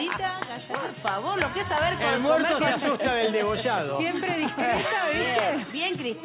calladita, Por favor, lo que es saber con El muerto se asusta del degollado. Siempre discreta, Bien, bien,